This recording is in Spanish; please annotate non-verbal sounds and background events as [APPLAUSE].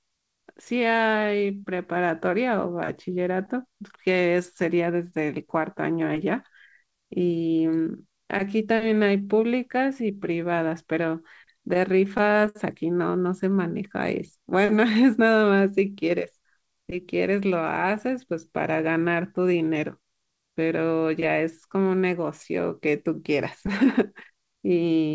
sí hay preparatoria o bachillerato, que es- sería desde el cuarto año allá. Y mm, aquí también hay públicas y privadas, pero de rifas aquí no, no se maneja eso. Bueno, [LAUGHS] es nada más si quieres. Si quieres lo haces, pues para ganar tu dinero, pero ya es como un negocio que tú quieras. [LAUGHS] Y